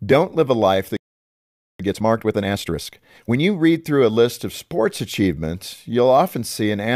Don't live a life that gets marked with an asterisk. When you read through a list of sports achievements, you'll often see an